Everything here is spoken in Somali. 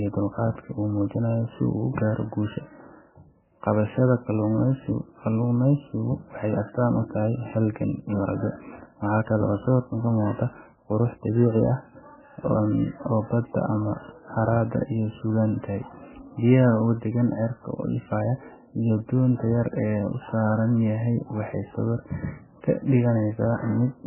iyo dulqaadka uu muujiyay si uu u gaaro guushaas. Qabashada kalluumeysigu waxay astaan u tahay halgan iyo rajo. Waxa kale oo sawirka ka muuqda quruxda dabiiciga ah ee badda ama harada uu ku sugan yahay. Biyaha oo deggan, cirka oo ifaya, iyo doonta yar ee uu saaran yahay waxay sawirka ka dhigayaan mid